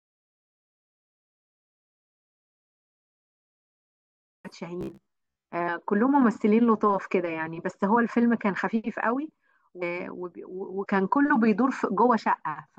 شاهين آه، كلهم ممثلين لطاف كده يعني بس هو الفيلم كان خفيف قوي و... و... وكان كله بيدور في جوه شقة